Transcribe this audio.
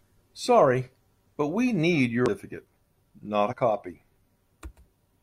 Sorry, but we need your certificate, not copy.